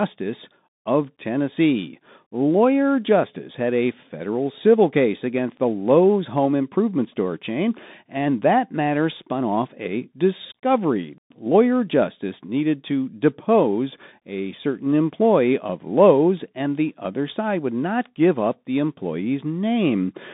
Justice of Tennessee. Lawyer Justice had a federal civil case against the Lowe's home improvement store chain, and that matter spun off a discovery. Lawyer Justice needed to depose a certain employee of Lowe's, and the other side would not give up the employee's name.